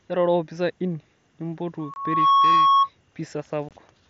eroro o pizza inn nimpotu peri peri pizza sapuk